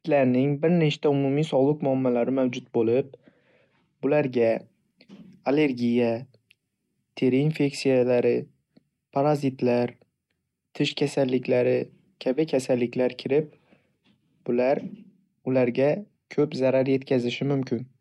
Itlarning bir nechta sog'liq muammolari mavjud bo'lib, ularga allergiya, teri infeksiyalari, parazitlar, tish kasalliklari kabi kasalliklar kirib ular-ularga ko'p zarar yetkazishi mumkin.